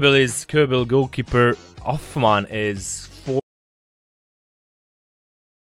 is Kobel goalkeeper. Offman is